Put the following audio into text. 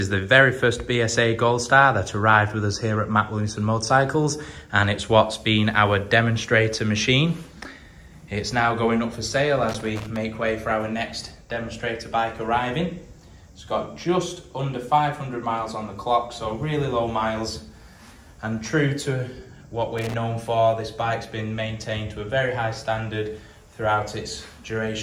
is the very first BSA Gold Star that arrived with us here at Matt Williamson Motorcycles and it's what's been our demonstrator machine. It's now going up for sale as we make way for our next demonstrator bike arriving. It's got just under 500 miles on the clock, so really low miles. And true to what we're known for, this bike's been maintained to a very high standard throughout its duration